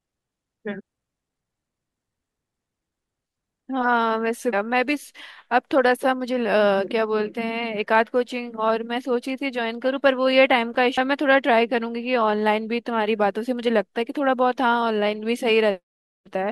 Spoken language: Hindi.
फिर। हाँ वैसे बढ़िया मैं भी स- अब थोड़ा सा मुझे ल- अ, क्या बोलते हैं एक आध कोचिंग और मैं सोची थी ज्वाइन करूँ पर वो ये टाइम का इश्यू पर मैं थोड़ा ट्राई करूंगी कि ऑनलाइन भी तुम्हारी बातों से मुझे लगता है कि थोड़ा बहुत हाँ ऑनलाइन भी सही रहता है